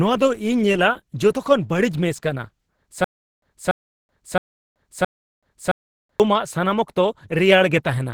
ᱱᱚᱣᱟ ᱫᱚ ᱤᱧ ᱧᱮᱞᱟᱜ ᱡᱚᱛᱚ ᱠᱷᱚᱱ ᱵᱟᱹᱲᱤᱡ ᱢᱮᱥ ᱠᱟᱱᱟ ᱾ ᱥᱟᱱᱟᱢ ᱡᱚᱢᱟᱜ ᱥᱟᱱᱟᱢ ᱚᱠᱛᱚ ᱨᱮᱭᱟᱲ ᱜᱮ ᱛᱟᱦᱮᱸᱱᱟ